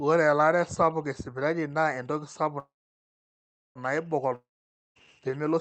ore elaare sapuk esipitali naa entoki sapuk naibok peemelo